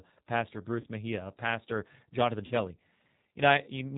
pastor Bruce Mejia, a pastor Jonathan Shelley. You know, I, you meet